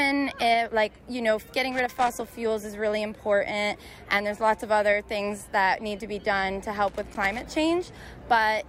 even if, like, you know, getting rid of fossil fuels is really important, and there's lots of other things that need to be done to help with climate change. But